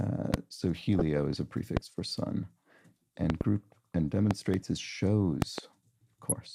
Uh, so helio is a prefix for sun. And group and demonstrates is shows, of course.